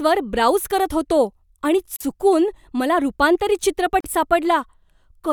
Browse करत होतो आणि चुकून मला रुपांतरीत चित्रपट सापडला.